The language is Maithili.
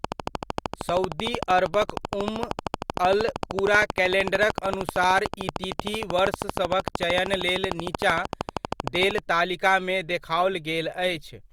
सउदी अरबक उम्म अल कुरा कैलेण्डरक अनुसार ई तिथि वर्ष सभक चयन लेल नीचाँ देल तालिकामे देखाओल गेल अछि।